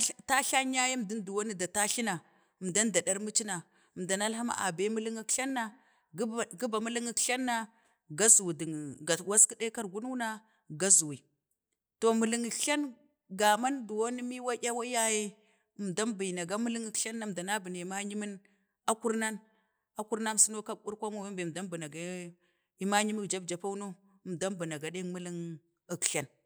rajt, tajlan ya yee dowan əmdu da tajtu na, əmdan ya yee dowan əmdu da tajtu na, əmdan da ɗarmi ci na əmdan nalha ma a bet miling əkjjtan na, gu bo, guban miling əkjtan na, ga zuwu dung, wasku dek kargunu na ga zuwi to miling əkjtan, gaman dowan ma ma miwaya ye əmdan, bee na gan miling əkjtan əmdan na bune mayumin akuranan akurnanan suno, kak burkong bembe əmdan bunagee, ii mayumin japjapono, əmdan bunago dek miling əkjtan